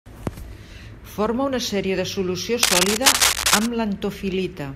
Forma una sèrie de solució sòlida amb l'antofil·lita.